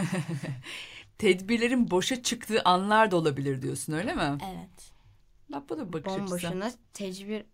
Tedbirlerin boşa çıktığı anlar da olabilir diyorsun öyle mi? Evet. Bak bu da bakış açısı. Bomboşuna tedbir,